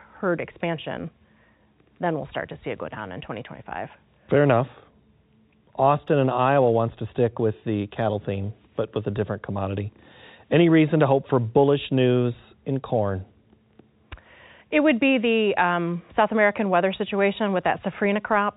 herd expansion, then we'll start to see it go down in 2025. Fair enough. Austin and Iowa wants to stick with the cattle theme, but with a different commodity. Any reason to hope for bullish news in corn? It would be the um, South American weather situation with that safrinha crop.